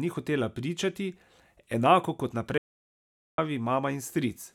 ni hotela pričati, enako kot na obravnavi mama in stric.